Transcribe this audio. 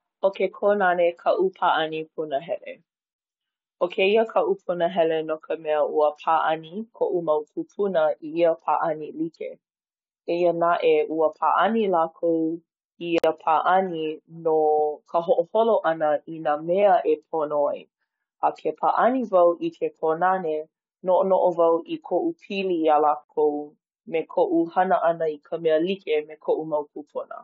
ʻO ke kōnane kaʻu pāʻani punahele. ʻO kēia kaʻu punahele no ka mea ua pāʻani koʻu mau kūpuna i ia pāʻani like. Eia naʻe ua pāʻani lākou i ia pāʻani no ka hoʻoholo ʻana i nā mea e pono ai. A ke pāʻani wau i ke kōnane, noʻonoʻo wau i koʻu pili iā lākou me koʻu hana ʻana i ka mea like me koʻu mau kūpuna.